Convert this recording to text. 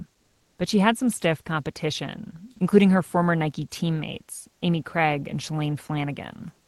but she had some stiff competition, including her former Nike teammates, Amy Cragg and Shalane Flanagan.